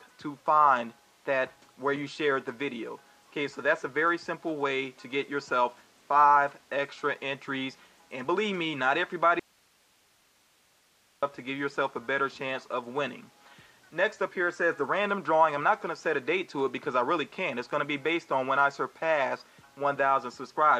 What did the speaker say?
to find that where you shared the video. Okay, so that's a very simple way to get yourself five extra entries. And believe me, not everybody's up to give yourself a better chance of winning. Next up here says the random drawing. I'm not going to set a date to it because I really can't. It's going to be based on when I surpass 1,000 subscribers.